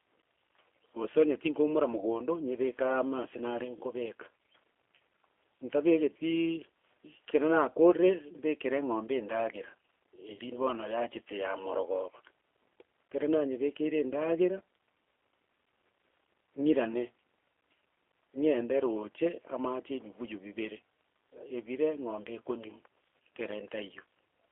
gose onye tinkoumora mogondo nyebeke amo ase nare nkobeka, ntabegetiiiii ekero nakorire mbekere eng'ombe endagera eri bono yachete ya marogoba, kero nanyebekeire endagera, ng'irane, ng'ende roche amache ebibuyu bibere, ebire eng'ombe ekonywa ekere ntaiyo.